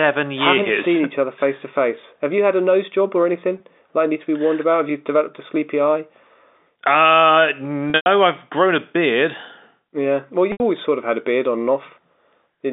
seven years. Haven't seen each other face to face. Have you had a nose job or anything that I need to be warned about? Have you developed a sleepy eye? Uh, no, I've grown a beard. Yeah. Well, you always sort of had a beard on and off, didn't